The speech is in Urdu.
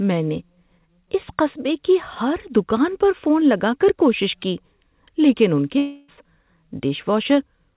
میں نے اس قصبے کی ہر دکان پر فون لگا کر کوشش کی، لیکن ان کے پاس ڈش واشر